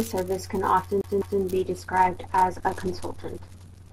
service can often be described as a consultant.